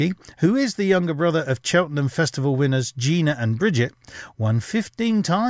who is the younger brother of Cheltenham Festival winners Gina and Bridget, won 15